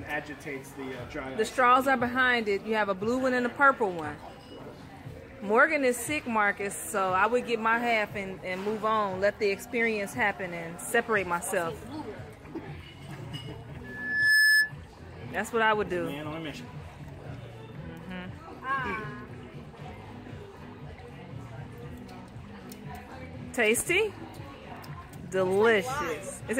agitates the uh, dry. The straws are behind it. You have a blue one and a purple one. Morgan is sick, Markes, so I would get my half and, and move on. Let the experience happen and separate myself. That's what I would do. Man on a mission. Mm -hmm. Tasty? delicious. It